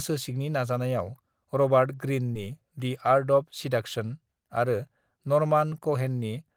गोसो सिंनि नाजानायाव रबार्ट ग्रिन नि डि आर्ट अब सिदाकसन आरो नरमान कहेन नि